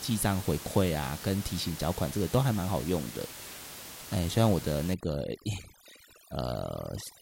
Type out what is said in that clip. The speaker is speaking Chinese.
记账回馈啊、跟提醒缴款，这个都还蛮好用的。哎，虽然我的那个 呃